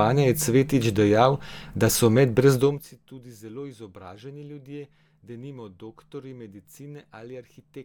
je Cvetič dejal, da so med brezdomci tudi zelo izobraženi ljudje, denimo doktorji medicine ali arhitekti.